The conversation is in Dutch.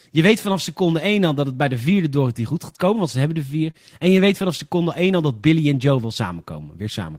Je weet vanaf seconde 1 al dat het bij de vierde Dorothy goed gaat komen, want ze hebben de vier. En je weet vanaf seconde 1 al dat Billy en Joe wel samenkomen, weer samenkomen.